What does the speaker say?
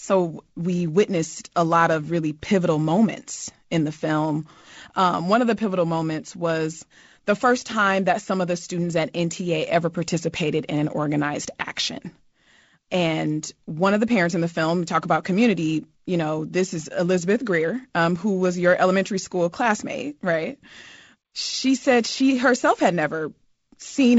So we witnessed a lot of really pivotal moments in the film. Um, one of the pivotal moments was the first time that some of the students at NTA ever participated in an organized action. And one of the parents in the film talk about community. You know, this is Elizabeth Greer, um, who was your elementary school classmate, right? She said she herself had never seen